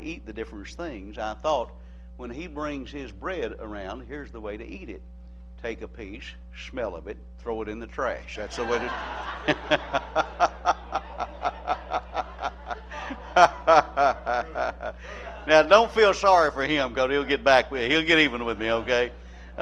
eat the different things. I thought, when he brings his bread around, here's the way to eat it: take a piece, smell of it, throw it in the trash. That's the way to. Now, don't feel sorry for him because he'll get back with He'll get even with me, okay?